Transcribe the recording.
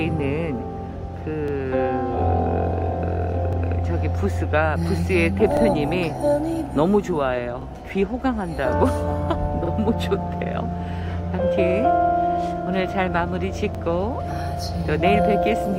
있는 그 여기 부스가 네. 부스의 대표님이 어, 너무 좋아해요 귀 호강한다고 너무 좋대요 아무튼 오늘 잘 마무리 짓고 또 내일 뵙겠습니다